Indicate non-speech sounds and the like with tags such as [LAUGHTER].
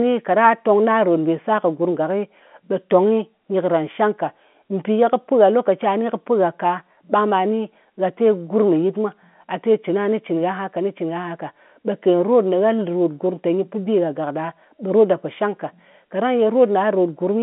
ni kaɗa tong ɗa ròt mbì sar kɨ gurm gakɨ, ɓe tong nyɨ karan shang ka. Mpì ye kɨ pɨ gha, lokaci gha ni kɨ pɨ gha ka, ɓang ɓa ne a te gurng kɨ yɨt mwa. A te cɨn aha, nɨ cɨna [UNINTELLIGIBLE] aha ka, nɨ cɨn gha aha ka. Ɓe kèn rot ne gha ròt gurm, te nyɨ pɨn bi gha gàk ɗa, ɓe rot ɗa pò shang ka. Kaɗang ye rot nè gha ròt gurm,